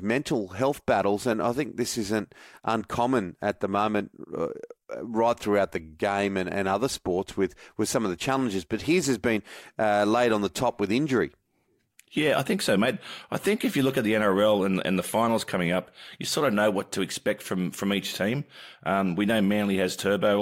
mental health battles, and I think this isn't uncommon at the moment. Uh, right throughout the game and, and other sports with, with some of the challenges. But his has been uh, laid on the top with injury. Yeah, I think so, mate. I think if you look at the NRL and, and the finals coming up, you sort of know what to expect from, from each team. Um, we know Manly has Turbo,